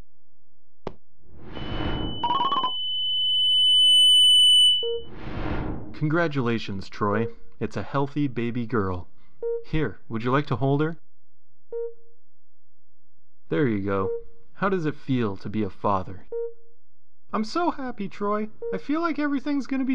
Congratulations, Troy. It's a healthy baby girl. Here, would you like to hold her? There you go. How does it feel to be a father? I'm so happy, Troy. I feel like everything's gonna be